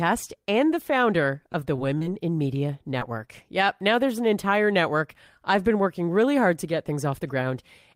and the founder of the Women in Media Network. Yep, now there's an entire network. I've been working really hard to get things off the ground.